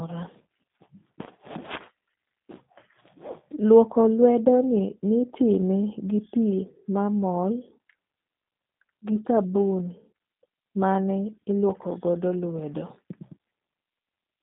Luoko lwedo ni nitime gi pi mamol gi sabun mane iluoko godo lwedo